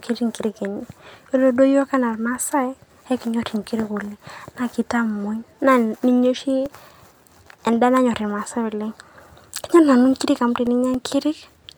letii inkiri ene ,pre duo yiok ena ilmasae naa ekinyor inkiri oleng .na kitamui na ninche oshi ndaa enyor ilmasae oleng ,kayieu nanu inkiri amu teninyia inkiri